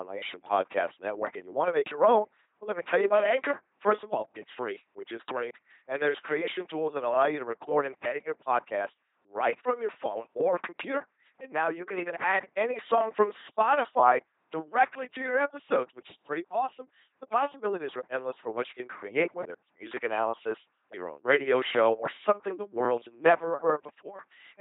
Nation Podcast Network and you want to make your own – well, let me tell you about Anchor. First of all, it's free, which is great. And there's creation tools that allow you to record and edit your podcast right from your phone or computer. And now you can even add any song from Spotify directly to your episodes, which is pretty awesome. The possibilities are endless for what you can create, whether it's music analysis, your own radio show, or something the world's never heard before.